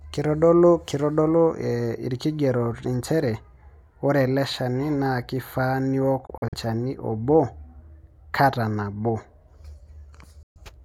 Kitodolu irkigerot nchere ore eleshani na kifaa niwok olchani obo kata nabo.